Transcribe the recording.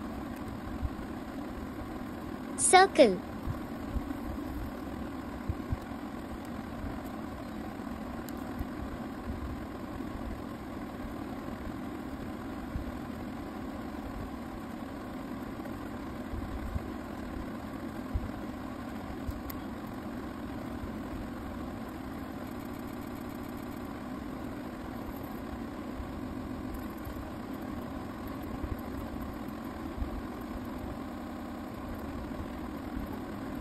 circle.